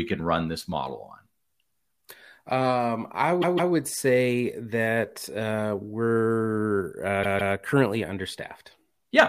can run this model on? Um, I would say that uh, we're uh, currently understaffed. Yeah.